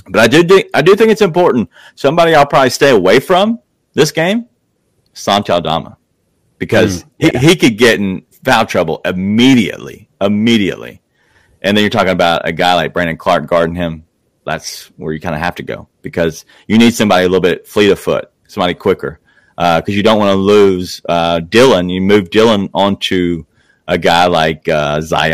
but I do think I do think it's important. Somebody I'll probably stay away from this game, Santi Aldama, because mm. yeah. he, he could get in foul trouble immediately. Immediately. And then you're talking about a guy like Brandon Clarke guarding him. That's where you kind of have to go because you need somebody a little bit fleet of foot, somebody quicker, because uh, you don't want to lose uh, Dillon. You move Dillon onto a guy like uh, Zion.